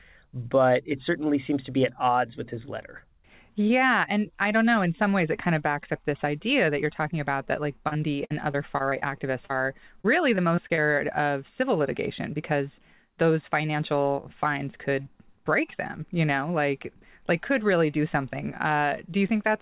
but it certainly seems to be at odds with his letter. Yeah, and I don't know, in some ways it kind of backs up this idea that you're talking about that like Bundy and other far-right activists are really the most scared of civil litigation because those financial fines could break them, you know, like like could really do something. Uh, do you think that's